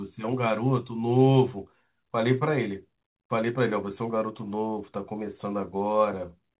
você é um garoto novo. Falei pra ele, falei pra ele, ó, você é um garoto novo, tá começando agora.